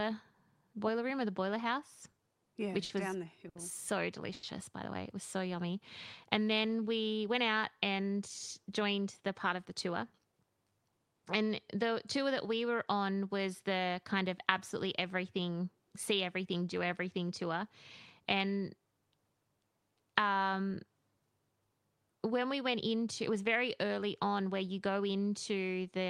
boiler room or the boiler house yeah, which was so delicious, by the way. It was so yummy. And then we went out and joined the part of the tour. And the tour that we were on was the kind of absolutely everything, see everything, do everything tour. And um, when we went into it was very early on where you go into